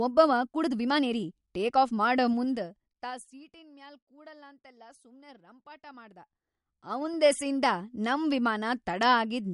ಒಬ್ಬವಾ ಕುಡದು ವಿಮಾನೇರಿ, take off ಮಾಡಮುಂದ್‌ ತಾ ಸೀಟಿನ್‌ ಮ್ಯಾಲ ಕೂಡಲ್ಲಂತೆಲ್ಲಾ ಸುಮ್ನೆ ರಂಪಾಟ ಮಾಡ್ದಾ‌, ಅವ್ನ್‌ ದೆಸಿಂದ ನಮ್‌ ವಿಮಾನ ತಡ ಆಗಿದ್